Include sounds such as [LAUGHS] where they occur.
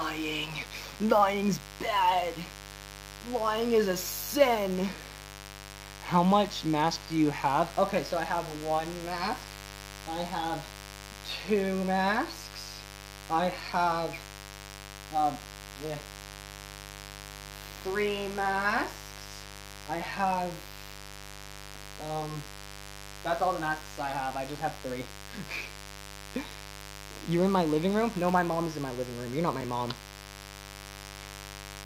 lying. Lying's bad. Lying is a sin. How much mask do you have? Okay, so I have one mask. I have two masks. I have uh, yeah, three masks. I have um that's all the masks I have. I just have three. [LAUGHS] You're in my living room? No, my mom is in my living room. You're not my mom.